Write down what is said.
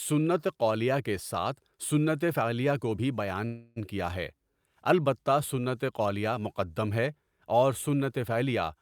سنت قولیہ کے ساتھ سنت فعلیہ کو بھی بیان کیا ہے، البتہ سنت قولیہ مقدم ہے اور سنت فعلیہ